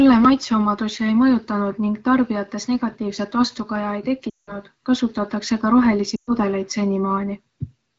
õlle maitseomadusi ei mõjutanud ning tarbijates negatiivset vastukaja ei tekitanud, kasutatakse ka rohelisi pudeleid senimaani.